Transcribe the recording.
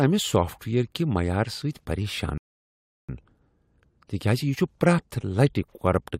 امہ software کہِ معیار سۭتۍ پریشان تکیازِ یہ چھ پرٛیتھ لٹہِ کۄرپٹہٕ